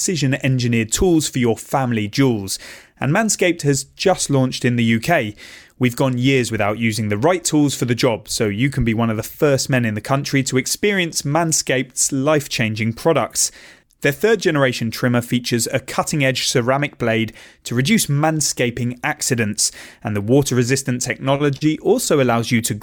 precision engineered tools for your family jewels, and Manscaped has just launched in the UK. We've gone years without using the right tools for the job, so you can be one of the first men in the country to experience Manscaped's life changing products. Their third generation trimmer features a cutting edge ceramic blade to reduce manscaping accidents, and the water resistant technology also allows you to